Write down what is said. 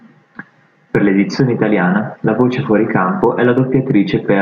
Per l'edizione italiana la voce fuori campo è la doppiatrice Perla